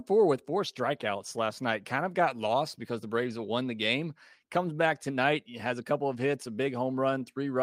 four with four strikeouts last night, kind of got lost because the Braves won the game. Comes back tonight, has a couple of hits, a big home run, three runs